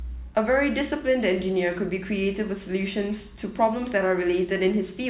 a very disciplined engineer could be creative with solutions to problems that are related to his